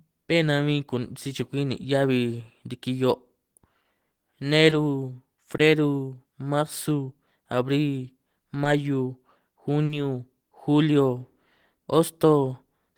Bé nan bin ku' sichukwi nin' hiabi riki hio' neru, freru. marsu, abri, mayu, juniu, juliu, hosto,